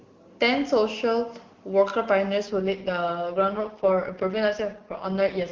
ten social worker pioneers who laid the groundwork for improving lives were honoured